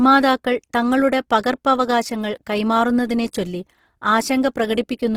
നിർമാതാക്കൾ തങ്ങളുടെ പകർപ്പവകാശങ്ങൾ കൈമാറുന്നതിനെച്ചൊല്ലി ആശങ്ക പ്രകടിപ്പിക്കുന്നുണ്ടെങ്കിലും